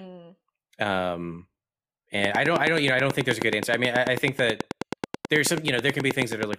Mm-hmm. Mm. Um, and I don't, I don't, you know, I don't think there's a good answer. I mean, I, I think that there's some, you know, there can be things that are like